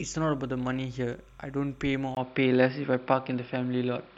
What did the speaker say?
it's not about the money here I don't pay more or pay less if I park in the family lot